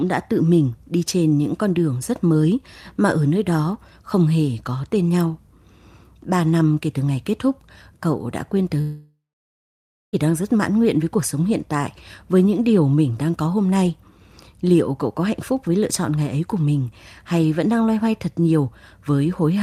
đã tự mình đi trên những con đường rất mới mà ở nơi đó không hề có tên nhau ba năm kể từ ngày kết thúc cậu đã quên tớ đang rất mãn nguyện với cuộc sống hiện tại với những điều mình đang có hôm nay liệu cậu có hạnh phúc với lựa chọn ngày ấy của mình hay vẫn đang loay hoay thật nhiều với hối